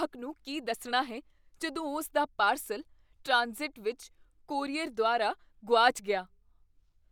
ਨੂੰ ਕੀ ਦੱਸਣਾ ਹੈ ਜਦੋਂ ਉਸਦਾ ਪਾਰਸਲ ਟ੍ਰਾਂਜ਼ਿਟ ਵਿੱਚ ਕੋਰੀਅਰ ਦੁਆਰਾ ਗੁਆਚ ਗਿਆ।